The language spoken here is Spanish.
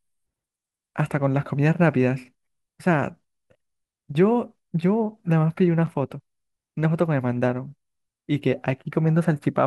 hasta con las comidas rápidas. O sea, yo yo nada más pedí una foto, una foto que me mandaron y que aquí comiendo salchipapa